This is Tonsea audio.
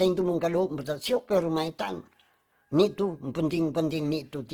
Tengtemukado besasio peramaetan nitu mpenting-mpenting nituti